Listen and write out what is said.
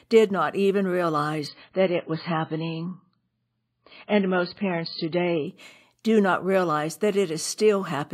did not even realize that it was happening and most parents today do not realize that it is still